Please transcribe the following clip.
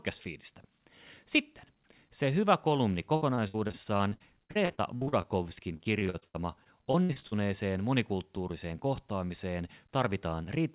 podcast-fiidistä. Sitten se hyvä kolumni kokonaisuudessaan Kreta Burakovskin kirjoittama Onnistuneeseen monikulttuuriseen kohtaamiseen tarvitaan